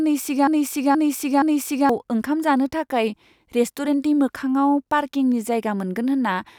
ओंखाम जानो थाखाय रेस्टुरेन्टनि मोखाङाव पार्किंनि जायगा मोनगोन होन्ना